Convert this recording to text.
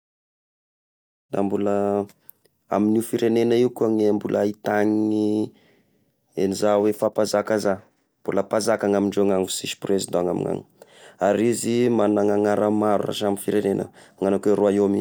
I Royaume-Uni ah da mbola amin'io firegnena io koa ny mbola ahita ny izao faha mpanzaka za, mbola mpanzaka ny amindreo agny fa sisy président ny amin'ny agny, ary izy magnana agnara maro raha samy firegnena, magnana koa i Royaume-Uni